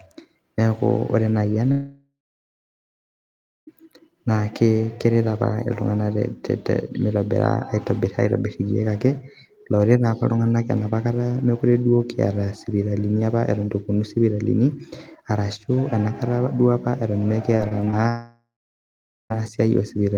ena naa keret apa iltung'ana tenitobir aitobir irkeek looret apa iltung'ana Eton eitu epuonu sipitalini arashu enapakata Eton eitu enasiai